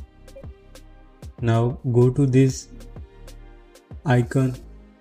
now go to this icon